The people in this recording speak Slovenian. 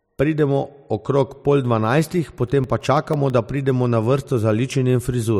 Pridemo okrog pol dvanajstih, potem pa čakamo, da pridemo na vrsto za ličenje in frizuro.